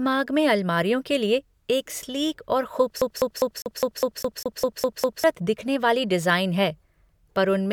दिमाग में अलमारियों के लिए एक स्लीक और खूबसूरत दिखने वाली डिजाइन है, पर उनमें